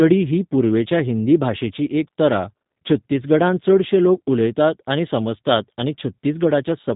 ही पूर्वेच्या हिंदी भाशेची एक तरा, छत्तीसगडांत चडशे लोक उलयतात आनी समजतात आनी छत्तीसगढाच्या सपाट